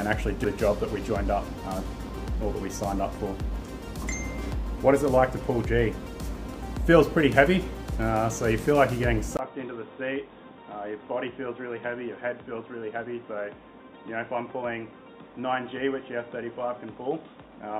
and actually do the job that we joined up uh, or that we signed up for. What is it like to pull G? Feels pretty heavy, uh, so you feel like you're getting sucked into the seat. your body feels really heavy, your head feels really heavy, so you know if I'm pulling 9G, which the F35 can pull, my